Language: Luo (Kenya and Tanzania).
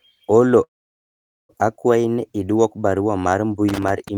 Ollo akwayi ni idwok barua mar mbui mar